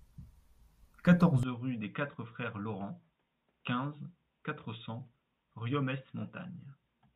quatorze rue des Quatre Frères Laurent, quinze, quatre cents, Riom-ès-Montagnes